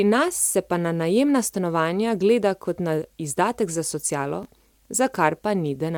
nas se pa na najemna stanovanja gleda kot na izdatek za socialo, za kar pa ni